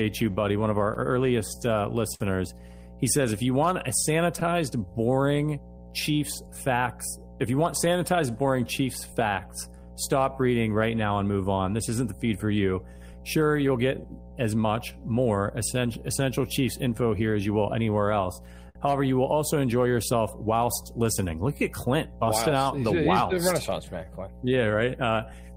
you, buddy. One of our earliest uh, listeners. He says, if you want a sanitized, boring Chiefs facts, if you want sanitized, boring Chiefs facts, stop reading right now and move on. This isn't the feed for you. Sure, you'll get as much more essential Chiefs info here as you will anywhere else. However, you will also enjoy yourself whilst listening. Look at Clint busting whilst. out the he's, Renaissance man, Clint. Yeah, right. Uh,